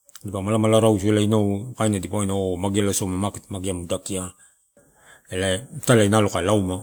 dipa mala mala rausu elai ianau kaina dipa wainau ooh mageala soma makete magea muu dakia, elai italia nalo kae lauma